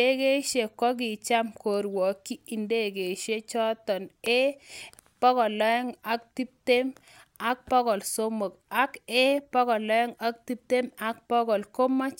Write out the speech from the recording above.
ndegeishekkokicham kogweryei ndageishek cheno A220-300 akA220-100 komameche